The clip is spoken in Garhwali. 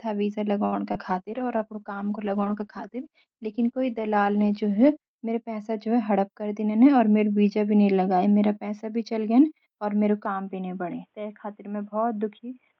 था अप्डा वीजा लगान का खातिर और आपडा काम का खातिर लेकिन कोई दलाल न जु छ मेरा पैसा हड़प करी देनी न अर मेरू वीजा भी नि लगाई। मेरा पैसा भी चली गिन अर मेरू काम भी नि बनी ते खातिर मैं बहुत